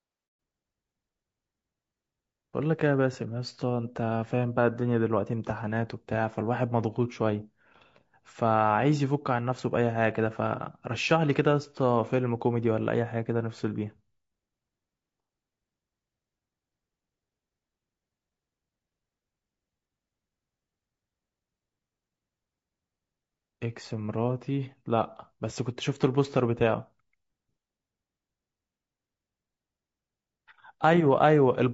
بقول لك إيه يا باسم يا اسطى انت فاهم بقى الدنيا دلوقتي امتحانات وبتاع فالواحد مضغوط شويه فعايز يفك عن نفسه باي حاجه كده فرشح لي كده يا اسطى فيلم كوميدي ولا اي حاجه كده نفصل بيها اكس مراتي لا بس كنت شفت البوستر بتاعه ايوه ايوه